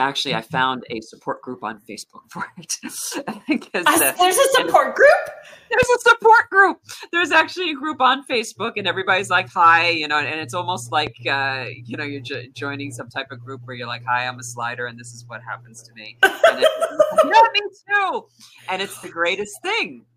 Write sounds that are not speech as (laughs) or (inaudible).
actually I mm-hmm. found a support group on Facebook (laughs) for it. uh, there's a support group. There's a support group. There's actually a group on Facebook, and everybody's like, "Hi," you know, and it's almost like uh, you know you're jo joining some type of group where you're like, "Hi, I'm a slider, and this is what happens to me." And it's, yeah, (laughs) me too. And it's the greatest thing